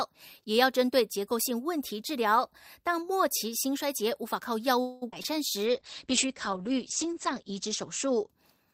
也要针对结构性问题治疗。当末期心衰竭无法靠药物改善时，必须考虑心脏移植手术。